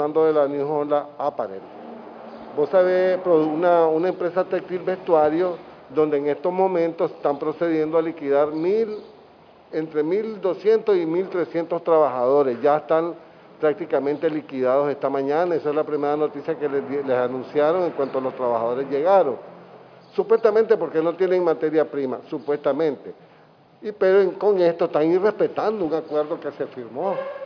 hablando de la New Honda Apparel. Vos sabés, una, empresa textil vestuario donde en estos momentos están procediendo a liquidar mil, entre 1.200 y 1.300 trabajadores. Ya están prácticamente liquidados esta mañana. Esa es la primera noticia que les, anunciaron en cuanto los trabajadores llegaron. Supuestamente porque no tienen materia prima, supuestamente. Y pero con esto están irrespetando un acuerdo que se firmó,